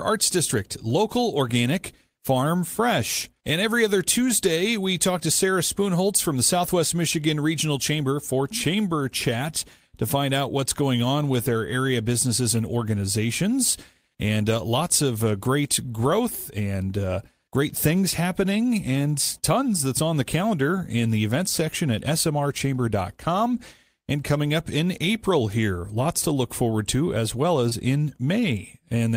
Arts District. Local, organic, farm fresh. And every other Tuesday, we talk to Sarah Spoonholtz from the Southwest Michigan Regional Chamber for Chamber Chat to find out what's going on with their area businesses and organizations. And uh, lots of uh, great growth and uh, great things happening, and tons that's on the calendar in the events section at smrchamber.com. And coming up in April here, lots to look forward to, as well as in May. And